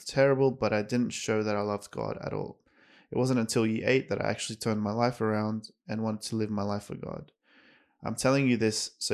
terrible, but I didn't show that I loved God at all. It wasn't until year eight that I actually turned my life around and wanted to live my life for God. I'm telling you this so